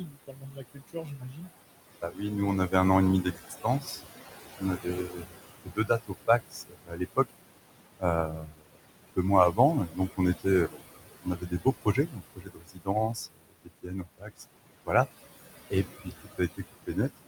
pour le monde de la culture, j'imagine Bah oui, nous, on avait un an et demi d'existence. On avait fait deux dates au PAX euh, à l'époque, euh, deux mois avant, donc on était, euh, on avait des beaux projets, un projet de résidence avec Étienne au PAX, voilà. Et puis tout a été coupé net.